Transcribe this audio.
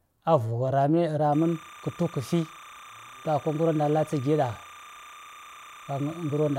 a vugha raman-raman, ka tu kafi, ka mob ngaerwon ɗaŋ a latsa gi ɗa? Ba ka mob ngarwon